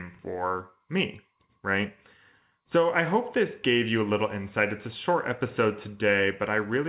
for me, right? So I hope this gave you a little insight. It's a short episode today, but I really